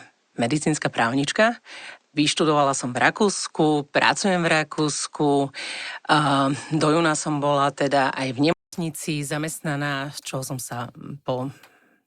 medicínska právnička, Vyštudovala som v Rakúsku, pracujem v Rakúsku, ehm, do júna som bola teda aj v nemocnici zamestnaná, z čoho som sa hm, po